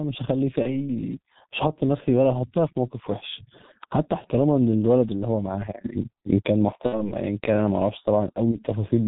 مش هخلي في اي مش هحط نفسي ولا هحطها في موقف وحش حتى احتراما للولد اللي هو معاها يعني ان كان محترم ان كان انا ما اعرفش طبعا قوي التفاصيل